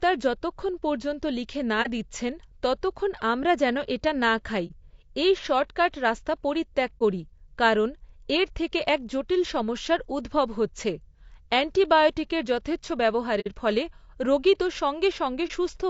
যতক্ষণ পর্যন্ত লিখে না দিচ্ছেন, ততক্ষণ আমরা যেন এটা না খাই, এই শর্টকাট রাস্তা পরিত্যাগ করি, কারণ এর থেকে এক জটিল সমস্যার উদ্ভব হচ্ছে, অ্যান্টিবায়োটিকের যথেচ্ছ ব্যবহারের ফলে রোগী তো সঙ্গে সঙ্গে সুস্থ